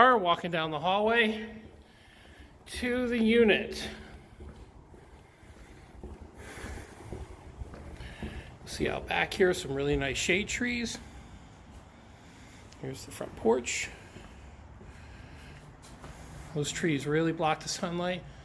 are walking down the hallway to the unit. See out back here, some really nice shade trees. Here's the front porch. Those trees really block the sunlight.